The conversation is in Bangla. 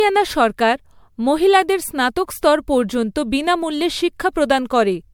হরিয়ানা সরকার মহিলাদের স্নাতক স্তর পর্যন্ত বিনামূল্যে শিক্ষা প্রদান করে।